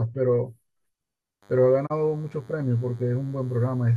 pero, pero ha ganado muchos premios porque es un buen programa. Es